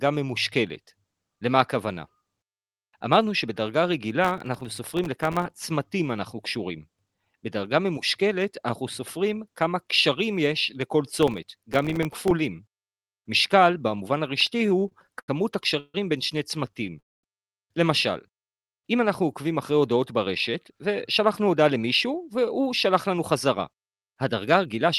ממושכלת. למה הכוונה? אמרנו שבדרגה רגילה אנחנו סופרים לכמה צמתים אנחנו קשורים. בדרגה ממושכלת אנחנו סופרים כמה קשרים יש לכל צומת, גם אם הם כפולים. משקל, במובן הרשתי, הוא כמות הקשרים בין שני צמתים. למשל, אם אנחנו עוקבים אחרי הודעות ברשת, ושלחנו הודעה למישהו, והוא שלח לנו חזרה. הדרגה הרגילה